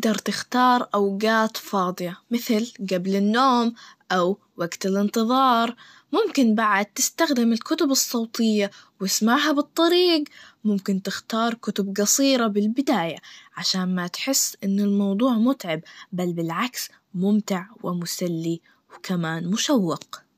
رتب خطوة بخطوة, رتب غرفة واحدة كل يوم, خصص أماكن ثابتة للأشياء, لا تتركها متناثرة, وحط لنفسك جدولتنظيف بشكل دوري, ولو صار عندك نظظام بتتعود, ويصير الترتيب أسهل, وراح تحس برحة نفسية, وكمان استمر.